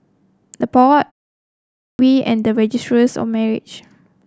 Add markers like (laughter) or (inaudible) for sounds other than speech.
The Pod Kee and (unintelligible) of Marriage